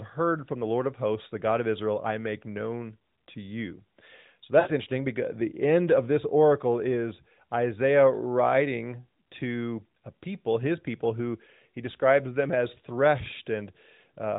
heard from the Lord of hosts, the God of Israel, I make known to you. So that's interesting because the end of this oracle is Isaiah writing to a people, his people, who he describes them as threshed and uh,